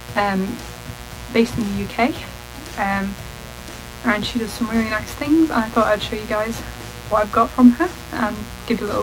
um, based in the UK. Um, and she does some really nice things and I thought I'd show you guys what I've got from her and give a little